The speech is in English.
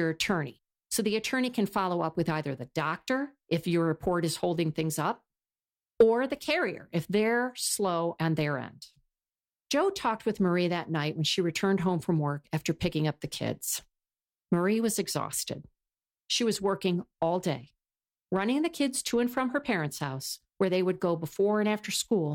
your attorney so the attorney can follow up with either the doctor if your report is holding things up or the carrier if they're slow on their end. Joe talked with Marie that night when she returned home from work after picking up the kids. Marie was exhausted. She was working all day, running the kids to and from her parents' house, where they would go before and after school.